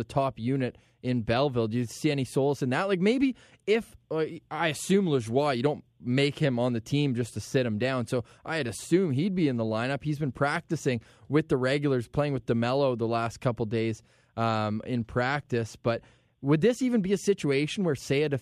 top unit in Belleville. Do you see any solace in that? Like maybe if uh, I assume Lajoie, you don't make him on the team just to sit him down. So I'd assume he'd be in the lineup. He's been practicing with the regulars, playing with DeMelo the last couple days um, in practice, but. Would this even be a situation where, say, a